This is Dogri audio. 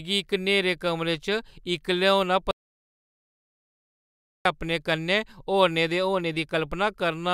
मिगी इक न्हेरे कमरे च इक्कले होना अपने कन्नै होरनें दे होने दी कल्पना करना